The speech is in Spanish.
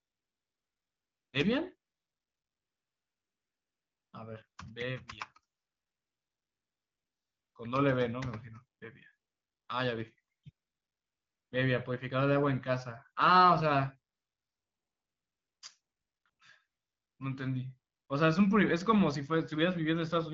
¿Debian? A ver, Bebia. Con doble B, ¿no? Me imagino. Bebia. Ah, ya vi. Bebia, purificador de agua en casa. Ah, o sea. No entendí. O sea, es un pri- es como si fue, estuvieras viviendo en Estados